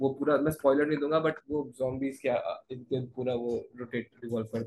वो पूरा मैं स्पॉइलर नहीं दूंगा बट वो zombies क्या इनके पूरा वो रोटेट रिवॉल्व करता